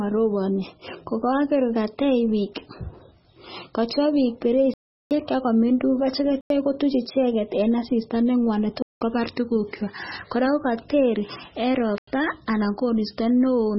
elemoroboni, ko koker katech biik kochob biik bereisishek ak komin tukuk akityo kotuch icheket en asista nengwan netot kobar tukukwak, kora ko koter en robta anan koristo neoo